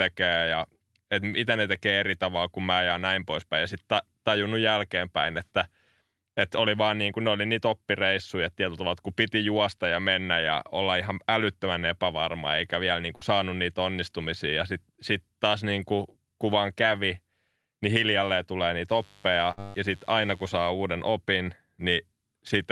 tekee ja että mitä ne tekee eri tavalla kuin mä ja näin poispäin. Ja sitten tajunnut jälkeenpäin, että, että oli vaan niin kuin, ne oli niitä oppireissuja, että tietyllä tavalla, kun piti juosta ja mennä ja olla ihan älyttömän epävarma, eikä vielä niin kuin saanut niitä onnistumisia. Ja sitten sit taas niin kuin kuvan kävi, niin hiljalleen tulee niitä oppeja. Ja sitten aina kun saa uuden opin, niin sitten